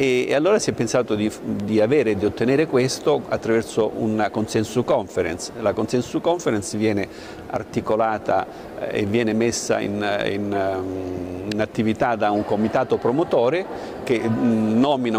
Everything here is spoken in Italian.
e, e allora si è pensato di, di avere e di ottenere questo attraverso una consensus conference. La consensus conference viene articolata eh, e viene messa in, in, ehm, in, attività da un comitato promotore che mm, nomina